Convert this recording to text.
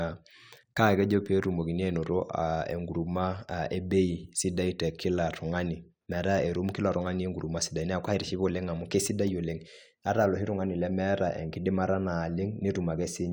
naa, kaa kejo peetumokini ainoto enkurma ebei sidai te kila tungani. Metaa etum kila tungani enkurma sidai. Neeku kaitiship oleng' amu kaisidai oleng'. Ata eloshi tungani lemeeta enkidimata naaleng, netum ake sinye